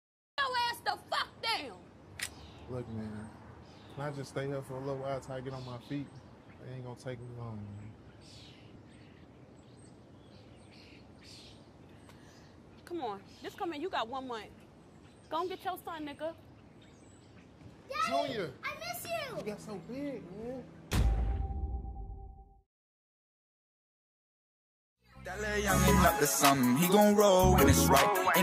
your ass the fuck down! Look, man, can I just stay here for a little while till I get on my feet? It ain't gonna take me long, man. Come on, just come in. You got one month. Go and get your son, nigga. Daddy, Junior. I miss you. You got so big, man. That little youngin' up to something, he gon' roll when it's right Ain't